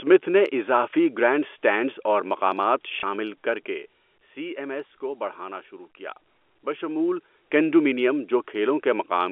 Smith نے اضافی grandstands اور مقامات شامل کر کے سی ایم ایس کو بڑھانا شروع کیا، بشمول کنڈومینیم جو کھیلوں کے مقام